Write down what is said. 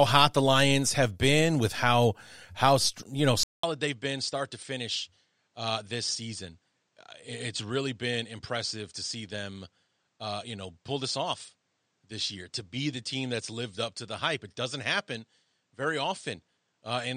hot the Lions have been, with how how you know solid they've been start to finish uh, this season, it's really been impressive to see them, uh, you know, pull this off this year to be the team that's lived up to the hype. It doesn't happen very often uh, in